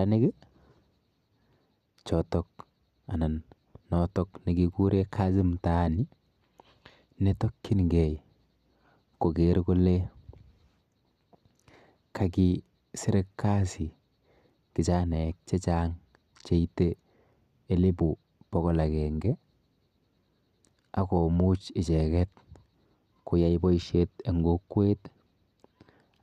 neranik chotok anan notok nekikure kazi mtaani netokchingei koker kole kakiser kazi kijanaek chechang cheitei elipu bokol akenge akomuch icheket koyai boishet eng kokwet